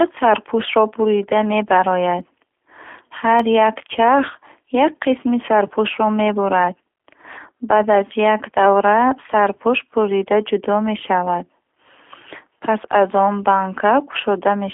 сарпӯшро бурида мебарояд. Ҳар як чарх як қисми сарпӯшро мебурад. Баъд аз як давра, сарпӯш бурида ҷудо мешавад. Пас аз он, банка кушода